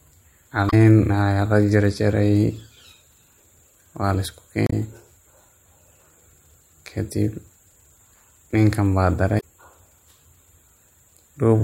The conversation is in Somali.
calen aya la jar jare, waa lisku kene, kadiib ninkan ba daray dub